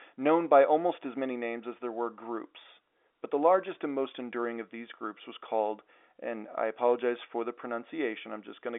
known by almost as many names as there were groups. But the largest and most enduring of these groups was called, and I apologize for the pronunciation, I'm just going to